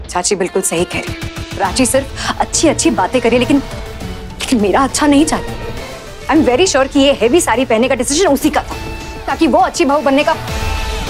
चाची बिल्कुल सही कह रही प्राची सिर्फ अच्छी अच्छी बातें करे लेकिन लेकिन मेरा अच्छा नहीं चाहती आई एम वेरी श्योर कि ये हैवी साड़ी पहनने का डिसीजन उसी का था ताकि वो अच्छी बहू बनने का मैंने